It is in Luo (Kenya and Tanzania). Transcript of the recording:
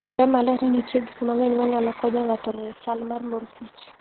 Nenore maler ni nitie gik mang'eny manyalo konyo ng'ato ng'eyo chal mar mor kich.